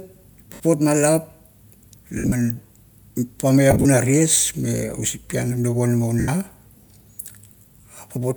papot ma lap, laman, pamaiabu na tied me usik pianam ta ponama una, papot